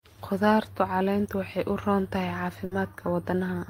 Khudaarta caleentu waxay u roon tahay caafimaadka wadnaha.